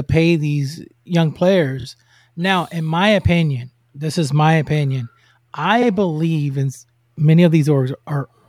pay these young players. Now, in my opinion, this is my opinion. I believe in many of these orgs are